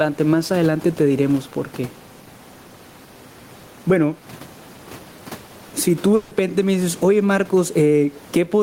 Más adelante te diremos por qué. Bueno, si tú repente me dices, oye Marcos, eh, ¿qué